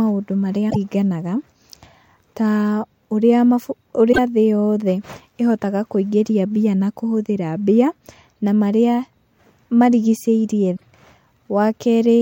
maũndũ marĩa maringanaga, ta ũrĩa ũrĩa thĩ yothe ĩhotaga kwĩingĩria mbia na kũhũthĩra mbia, na marĩa marigicĩirie Wa kerĩ,